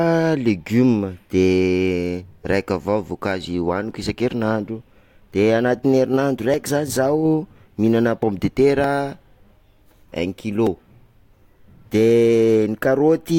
legumes, de raika avao voankazo hoaniko isan-kerinandro, de anatin'ny herinandro raiky zany zaho mihinanana pomme de terre un kilo, de ny karaoty